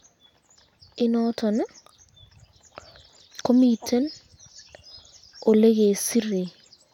inoton ko miten olekesire